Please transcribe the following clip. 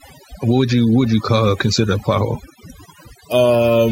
What would you would you call uh, consider a plot hole? um,